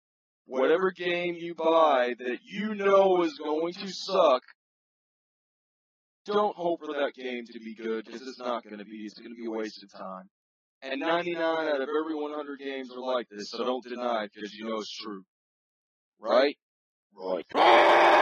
whatever game you buy that you know is going to suck, don't hope for that game to be good because it's not going to be. It's going to be a waste of time. And 99 out of every 100 games are like this, so don't deny it because you know it's true. Right? Right.